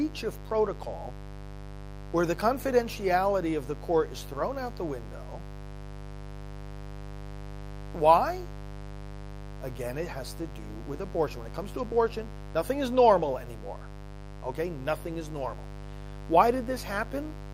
breach of protocol where the confidentiality of the court is thrown out the window. Why? Again, it has to do with abortion. When it comes to abortion, nothing is normal anymore. Okay, nothing is normal. Why did this happen?